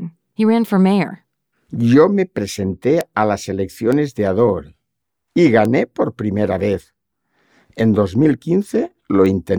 he ran for mayor. Yo me presenté a las elecciones de Ador y gané por primera vez. En 2015 lo intenté